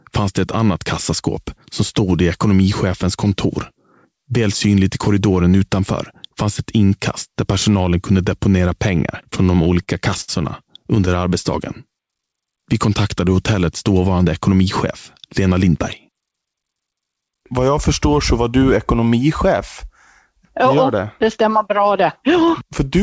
fanns det ett annat kassaskåp som stod i ekonomichefens kontor. Väl synligt i korridoren utanför fanns ett inkast där personalen kunde deponera pengar från de olika kassorna under arbetsdagen. Vi kontaktade hotellets dåvarande ekonomichef, Lena Lindberg. Vad jag förstår så var du ekonomichef det gör det. Det stämmer bra det. För du